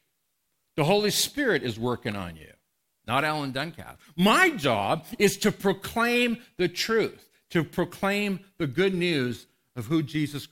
The Holy Spirit is working on you, not Alan Duncalf. My job is to proclaim the truth, to proclaim the good news of who Jesus